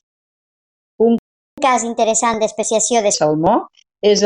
Un cas interessant d'especiació de salmó és